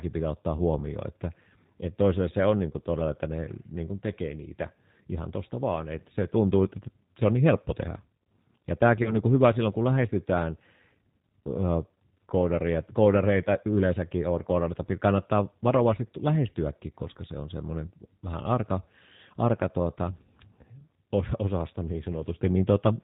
pitää ottaa huomioon, että, että toiselle se on niin kuin todella, että ne niin kuin tekee niitä ihan tuosta vaan, että se tuntuu, että se on niin helppo tehdä. Ja tämäkin niin kuin hyvä silloin, kun lähestytään öö, koodaria, koodareita yleensäkin on koodareita, kannattaa varovasti lähestyäkin, koska se on semmoinen vähän arka, arka tuota, osasto niin sanotusti, niin tota,